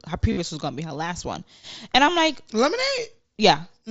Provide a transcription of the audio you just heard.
her previous was gonna be her last one, and I'm like Lemonade. Yeah,